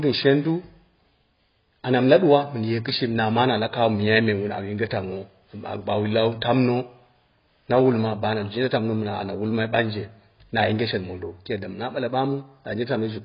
gɨn shenda? Ana mɨ la ɗuwa mɨn ye kishimi mama ne la kamo miyaima mu ama yinge tamno ba awu lau tamno na wulma bo ana jinda tamo mɨ na ana wulma ɓange, na yinge shen mondo kiim yadda na ɓala ɓamu, na jinda tamno mi she